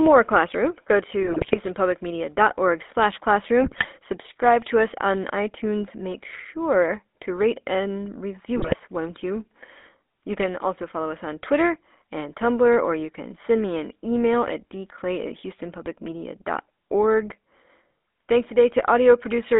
more classroom, go to houstonpublicmedia.org slash classroom. Subscribe to us on iTunes. Make sure to rate and review us, won't you? You can also follow us on Twitter and Tumblr, or you can send me an email at dclay at houstonpublicmedia.org. Thanks today to audio producer